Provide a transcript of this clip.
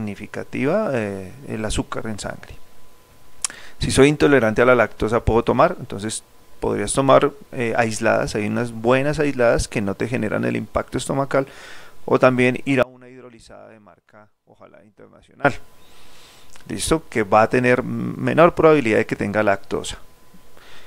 significativa eh, el azúcar en sangre. Si soy intolerante a la lactosa, puedo tomar, entonces podrías tomar eh, aisladas, hay unas buenas aisladas que no te generan el impacto estomacal, o también ir a ¿Listo? Que va a tener menor probabilidad de que tenga lactosa.